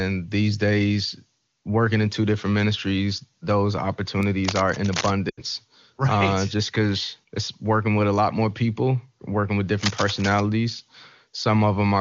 And these days, working in two different ministries, those opportunities are in abundance. Right. Uh, just because it's working with a lot more people, working with different personalities. Some of them are